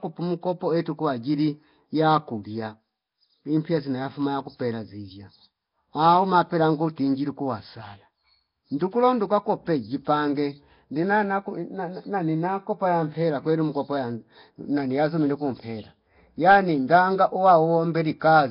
pumukopo etu kwajili yakulia impiya zino yafuma ya kupela ziziya au mapela nguti njilu kuwasana ndukulo ndukako peji pange ndina nako na- na- nanina kopa yampela kwelu mkopa yanu nani yazu ninduku mpela yani ndanga uwa uwombeli kazi